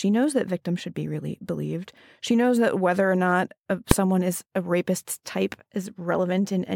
she knows that victims should be really believed. She knows that whether or not someone is a rapist type is relevant in